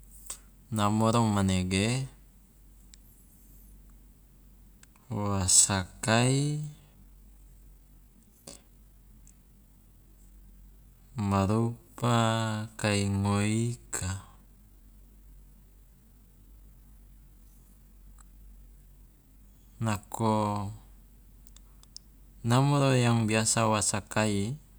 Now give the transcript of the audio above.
Namoro manege wa sakai ma rupa kai ngoe ika, nako namoro yang biasa wa sakai